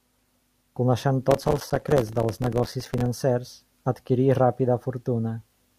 Coneixent tots els secrets dels negocis financers, adquirí ràpida fortuna.